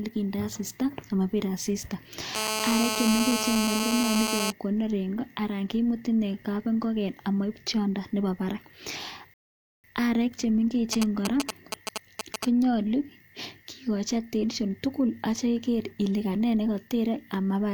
kora keripee